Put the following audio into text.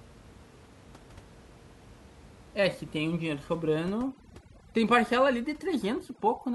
É, se tem um dinheiro sobrando. Tem parcela ali de 300 e pouco,